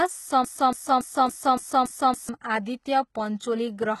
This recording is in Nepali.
समयमा आदित्य पन्चोली